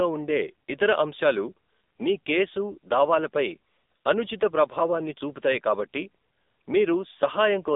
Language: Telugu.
ఉండే ఇతర అంశాలు మీ కేసు, దావాలపై అనుచిత ప్రభావాన్ని చూపుతాయి కాబట్టి, మీరు సహాయం